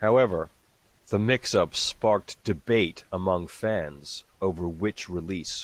However, the mix-up sparked debate among fans over which release